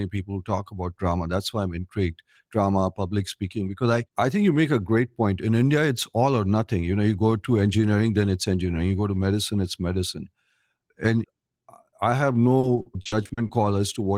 people talk about drama. That's why I'm intrigued. Drama, public speaking, because I, I think you make a great point. In India, it's all or nothing. You know, you go to engineering, then it's engineering. You go to medicine, it's medicine. And I have no judgment call as to what